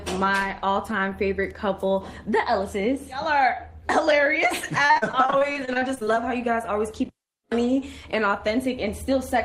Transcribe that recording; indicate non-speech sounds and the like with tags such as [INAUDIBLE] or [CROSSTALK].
my all-time favorite couple, the Ellises. Y'all are [LAUGHS] hilarious as [LAUGHS] always, and I just love how you guys always keep funny and authentic and still